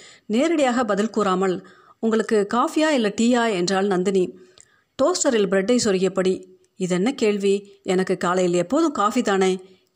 நேரடியாக பதில் கூறாமல் உங்களுக்கு காஃபியா இல்லை டீயா என்றால் நந்தினி டோஸ்டரில் பிரெட்டை சொருகியபடி இதென்ன கேள்வி எனக்கு காலையில் எப்போதும் காஃபி தானே